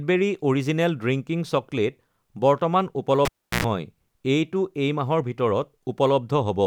Cadbury original drinking chocolate বৰ্তমান উপলব্ধ নহয়, এইটো এই মাহৰ ভিতৰত ঊপলব্ধ হ'ব।